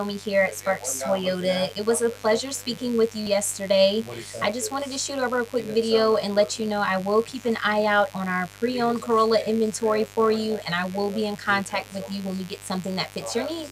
here at Sparks Toyota. It was a pleasure speaking with you yesterday. I just wanted to shoot over a quick video and let you know I will keep an eye out on our pre-owned Corolla inventory for you, and I will be in contact with you when we get something that fits your